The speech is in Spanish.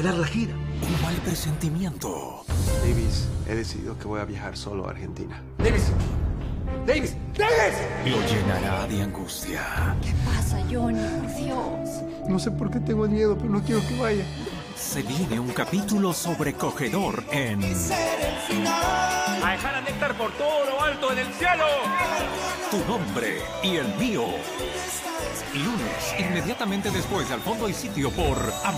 la gira. Un mal presentimiento. Davis, he decidido que voy a viajar solo a Argentina. Davis. Davis. Davis. Lo llenará de angustia. ¿Qué pasa, Johnny? Dios. No sé por qué tengo miedo, pero no quiero que vaya. Se viene un capítulo sobrecogedor en... ser el final por todo lo alto en el cielo. Tu nombre y el mío. Lunes, inmediatamente después al fondo y sitio por